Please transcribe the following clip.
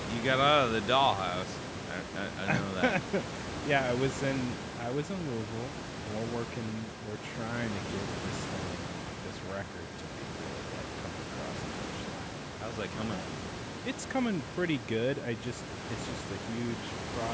you got out of the dollhouse. I, I, I know that. yeah, I was in I was in Louisville and we're working we're trying to get this thing this record to be really like coming across the finish line. How's that coming? I, it's coming pretty good. I just it's just a huge